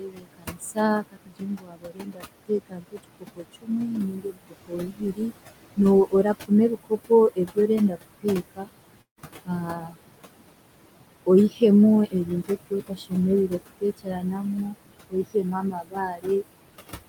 waagutebeekanisa katugire ngu waaba orenda kuteeka nk'ekikopo kimwe ninga ebikopo bibiri, no orapima ebikopo ebyorenda kuteeka, oihemu ebintu ebi otashemeriire kuteekyeranamu, oihemu amabaare,